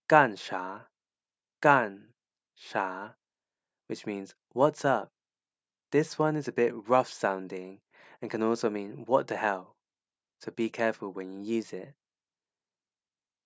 gan sha, gan sha, which means what's up. This one is a bit rough sounding and can also mean what the hell. So be careful when you use it.